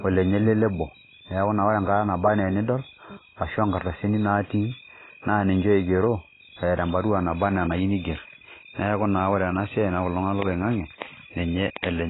olenye ele lable. Neeku naa ore enkata naba naa enidol ashu a nkardasini natii naa ninje oigero eeta embarua naba naa enayu niger. Neeku naa ore ena siai nai kulo tung'anak loloing'ang'e olenye